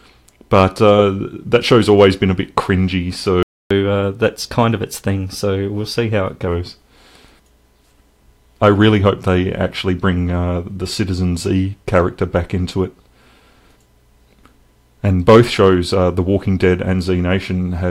But uh, that show's always been a bit cringy, so uh, that's kind of its thing. So we'll see how it goes. I really hope they actually bring uh, the Citizen Z character back into it. And both shows, uh, The Walking Dead and Z Nation,